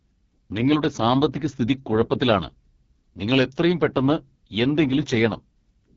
നിങ്ങളുടെ സാമ്പത്തിക സ്ഥിതി കുഴപ്പത്തിലാണ്! നിങ്ങൾ എത്രയും പെട്ടെന്ന് എന്തെങ്കിലും ചെയ്യണം,